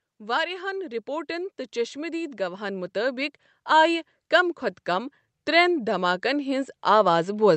واریاہَن رپورٹن تہٕ چشمہٕ دید گواہَن مُطٲبق آے کم کھوتہٕ کم ترٮ۪ن دھماکن ہنٛز آوازٕ